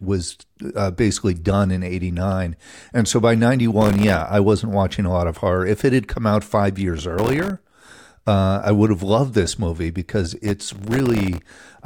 was uh, basically done in 89. And so by 91, yeah, I wasn't watching a lot of horror. If it had come out five years earlier, uh, I would have loved this movie because it's really,